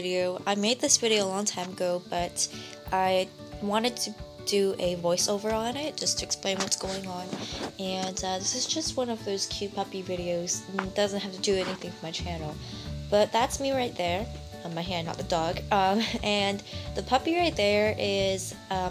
video. I made this video a long time ago, but I wanted to do a voiceover on it just to explain what's going on. And uh, this is just one of those cute puppy videos. It doesn't have to do anything for my channel. But that's me right there. Um, my hand, not the dog. Um, and the puppy right there is uh,